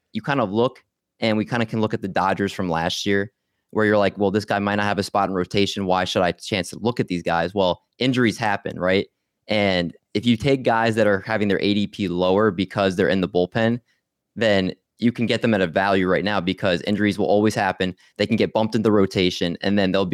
you kind of look and we kind of can look at the Dodgers from last year where you're like, well, this guy might not have a spot in rotation. Why should I chance to look at these guys? Well, injuries happen, right? And if you take guys that are having their ADP lower because they're in the bullpen, then you can get them at a value right now because injuries will always happen. They can get bumped into rotation and then they'll be